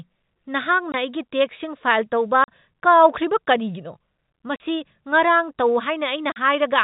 ꯅꯍꯥꯛꯅ ꯑꯩꯒꯤ ꯇꯦꯛꯁꯁꯤꯡ ꯐꯥꯏꯜ ꯇꯧꯕ ꯀꯥꯎꯈ꯭ꯔꯤꯕ ꯀꯔꯤꯒꯤꯅꯣ? ꯃꯁꯤ ꯉꯔꯥꯡ ꯇꯧ ꯍꯥꯏꯅ ꯑꯩꯅ ꯍꯥꯏꯔꯒ꯫